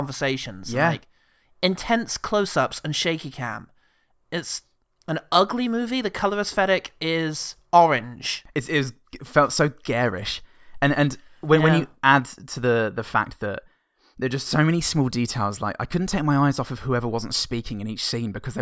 conversations. Yeah, like intense close-ups and shaky cam. It's an ugly movie. The color aesthetic is orange. It, it, was felt so garish, and and when yeah. when you add to the the fact that there are just so many small details. Like I couldn't take my eyes off of whoever wasn't speaking in each scene because they